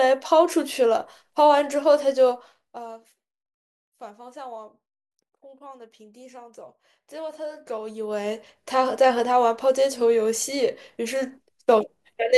雷抛出去了。抛完之后，他就呃反方向往空旷的平地上走。结果他的狗以为他在和他玩抛接球游戏，于是狗把那